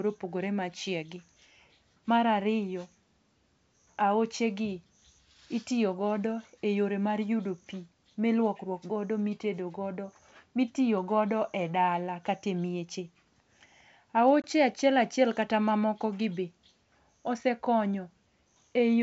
opogore machiegi. Mar ariyo, aochegi itiyo godo e yore mar yudo pi miluokruok godo, mitedo godo , mitiyo godo e dala kata e mieche. Aoche achiel achiel kata mamoko gi be osekonyo